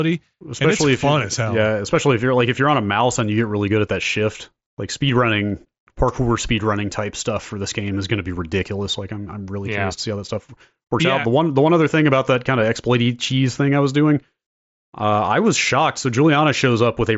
Especially if fun as hell. Yeah, especially if you're like if you're on a mouse and you get really good at that shift. Like speed running parkour speed running type stuff for this game is going to be ridiculous. Like I'm, I'm really yeah. curious to see how that stuff works yeah. out. The one, the one other thing about that kind of exploity cheese thing I was doing, uh, I was shocked. So Julianna shows up with a